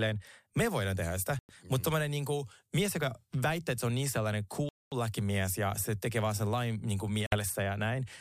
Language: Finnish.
silleen, me voidaan tehdä sitä. Mm. Mutta tommonen niin kuin, mies, joka väittää, että se on niin sellainen cool mies ja se tekee vaan sen lain niin kuin, mielessä ja näin,